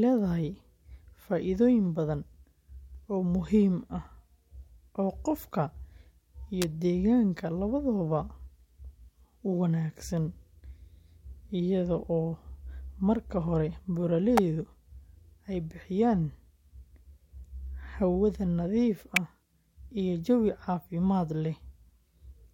leedahay faa’iidooyin badan oo muhiim ah oo qofka iyo deegaanka labadaba u wanaagsan, iyadoo marka hore buuraleydu ay bixiyaan hawada nadiifta ah iyo jawi caafimaad leh